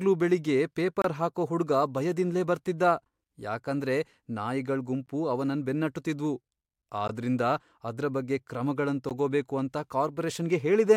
ಬೆಳಿಗ್ಗೆ ಪೇಪರ್ ಹಾಕೋ ಹುಡ್ಗ ಬಯದಿಂದ್ಲೇ ಬರ್ತಿದ್ದ ಯಾಕಂದ್ರೆ ನಾಯಿಗಳ್ ಗುಂಪು ಅವನನ್ ಬೆನ್ನಟ್ಟುತಿದ್ವು. ಆದ್ರಿಂದ, ಅದ್ರ ಬಗ್ಗೆ ಕ್ರಮಗಳನ್ ತಗೋಬೇಕು ಅಂತ ಕಾರ್ಪೊರೇಷನ್ಗೆ ಹೇಳಿದ್ದೇನೆ.